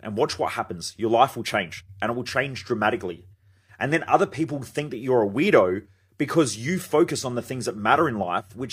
and watch what happens your life will change and it will change dramatically and then other people think that you're a weirdo because you focus on the things that matter in life which